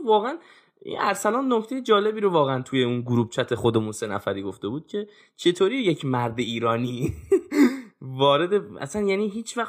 واقعا این ارسلان نکته جالبی رو واقعا توی اون گروپ چت خودمون سه نفری گفته بود که چطوری یک مرد ایرانی وارد اصلا یعنی هیچ وقت